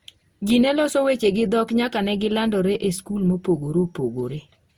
Ji ne loso weche gi dhok nyaka ne gilandore e skul mopogore opogore.